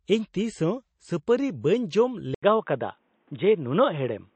ᱤᱧ ᱛᱤᱥ ᱦᱚᱸ ᱥᱟᱹᱯᱟᱹᱨᱤ ᱵᱟᱹᱧ ᱡᱚᱢ ᱞᱮᱜᱟᱣᱟᱠᱟᱫᱟ ᱡᱮ ᱱᱩᱱᱟᱹᱜ ᱦᱮᱲᱮᱢ !